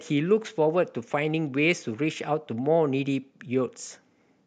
he looks forward to finding ways to reach out to more needy youths